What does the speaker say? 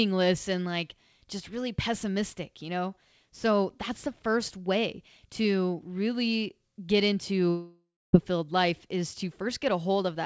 meaningless and like just really pessimistic, you know? So that's the first way to really get into fulfilled life is to first get a hold of that